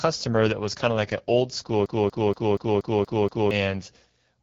customer that was kind of like an old school and